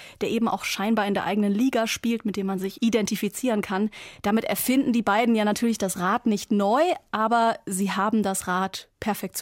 der eben auch scheinbar in der eigenen Liga spielt, mit dem man sich identifizieren kann. Damit erfinden die beiden ja natürlich das Rad nicht neu, aber sie haben das Rad perfektioniert.